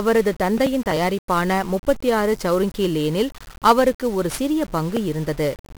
அவரது தந்தையின் தயாரிப்பான 36 சௌரிங்கி லேனில் அவருக்கு ஒரு சிறிய பங்கு இருந்தது.